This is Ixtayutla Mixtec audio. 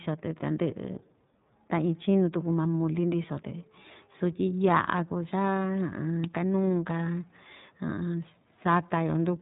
ndiso‑tɨ tandɨ'ɨ ta iin chinu tuku maa muli ndiso‑tɨ sutyi ya'a kuu cha kanuu‑ka sata‑yo nduku‑yo